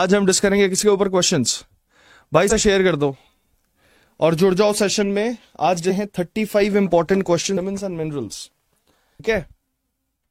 आज हम डिस्कस करेंगे किसके ऊपर क्वेश्चंस भाई से शेयर कर दो और जुड़ जाओ सेशन में आज हैं thirty five important question vitamins and minerals ठीक है